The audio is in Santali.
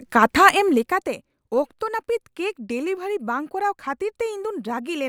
ᱠᱟᱛᱷᱟ ᱮᱢ ᱞᱮᱠᱟᱛᱮ ᱚᱠᱛᱚ ᱱᱟᱹᱯᱤᱛ ᱠᱮᱠ ᱰᱮᱞᱤᱵᱷᱟᱨᱤ ᱵᱟᱝ ᱠᱚᱨᱟᱣ ᱠᱷᱟᱹᱛᱤᱨᱛᱮ ᱤᱧᱫᱩᱧ ᱨᱟᱹᱜᱤ